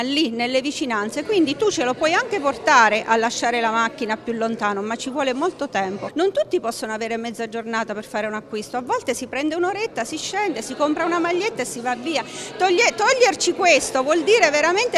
lì nelle vicinanze, quindi tu ce lo puoi anche portare a lasciare la macchina più lontano ma ci vuole molto tempo. Non tutti possono avere mezza giornata per fare un acquisto, a volte si prende un'oretta, si scende, si compra una maglietta e si va via. Toglie, toglierci questo vuol dire veramente veramente